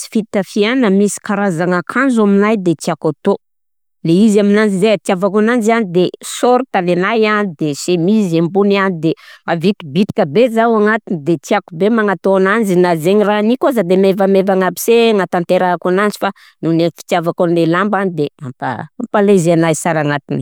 fitafiàna, misy karazagna akanjo aminay de tiàko atao, le izy aminanzy zay, itiavako ananjy zany de sôrta nenahy e de chemise ambony a de mavitri-bitrika be zaho agnatiny de tiako be magnatao ananzy na zaigny raha haniko aza de maivamaivagna aby se hanatanterahiko ananzy fa noho le fitiavako an'le lamba de mampa- mampa à l'aise anahy sara agnatiny.